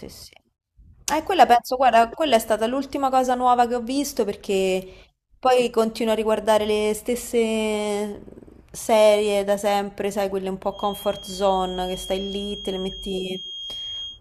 sì. Eh, quella penso, guarda, quella è stata l'ultima cosa nuova che ho visto perché poi continuo a riguardare le stesse serie da sempre, sai, quelle un po' comfort zone, che stai lì, te le metti...